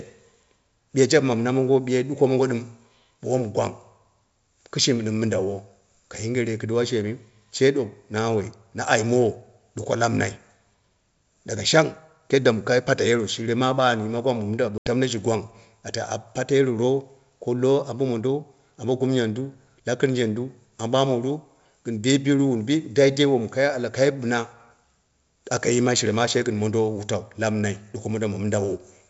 ɓiye jabima mina mongo ɓiye goto mongo ɗɨm ko wom gwang kishimi ɗim mindewo ka yinjere kiduwa she do na woi, na aimowo duko nami na daga shang yadda mɨ kai pata yero shere ma baɓa an yima gwang, ata pate yerro ko lowo mondo, abo gumi yanda, laƙirjendu, ambo ambodu, gɨn bebiru wun bi dai dei wom ka bina aka yima shira ma she gɨn mondo bo wutau la minai, la ɗuke mongo gin mindawo,